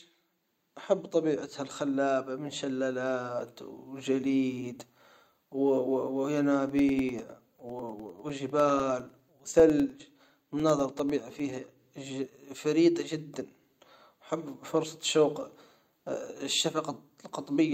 احب طبيعتها الخلابة من شلالات وجليد و ينابيع و جبال وثلج ومناظر طبيعة فيها فريدة جدًا وأحب فرصة الشفق القطبي